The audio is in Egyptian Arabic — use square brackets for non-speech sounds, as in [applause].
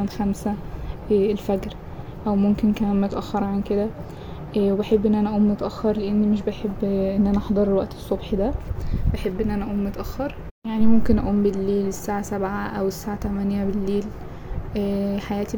خمسة الفجر أو ممكن كمان متأخرعن كدا وبحب إن أنا أقوم متأخر لأن مش بحب إن أنا أحضر وقت الصبح ده بحب إن أنا أقوم متأخر يعني ممكن أقوم بالليل الساعة سبعة أو الساعة تمانية بالليل [hesitation] حياتي